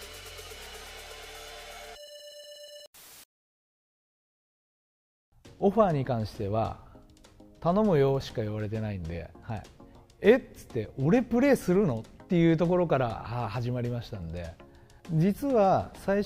オファーに関しては頼むよしか言われてないんで、はい、えっつって俺プレーするのっていうところから始まりましたんで実は最